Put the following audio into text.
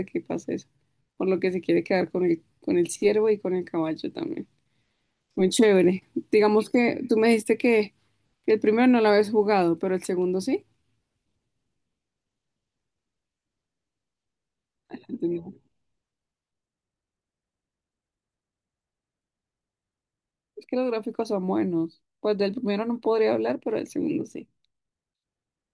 que pase eso, por lo que se quiere quedar con el, con el ciervo y con el caballo también. Muy chévere. Digamos que tú me dijiste que, que el primero no lo habías jugado, pero el segundo sí. El segundo. Es que los gráficos son buenos. Pues del primero no podría hablar, pero del segundo sí.